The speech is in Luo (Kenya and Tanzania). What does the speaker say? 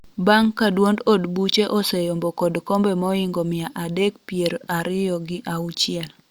bang' ka duond od buche oseyombo kod kombe moingo mia adek pier ariyo gi auchiel